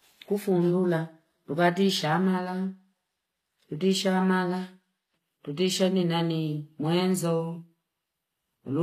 Kufulula. Tuka tishamala. Tutishamala. Tutishani nani muenzo.